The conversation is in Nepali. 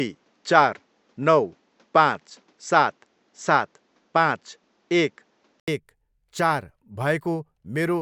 चार, नौ, पाँच, सात, सात, पाँच, एक, एक, चार भएको मेरो